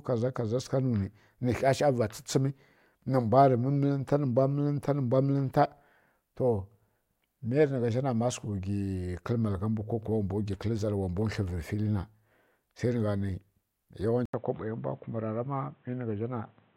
kaza kaza sǝgha nu ni nǝ kha rǝ shava tsǝtsǝmi nǝ mbwa mǝl ninta nǝ mbwa mǝl ninta to mi nǝgha zha wa mbwa wgi tlǝna kǝl malghjǝ na sai nǝ gha ni yawancha kaɓowa rǝ mbwa kum rǝ pwara ma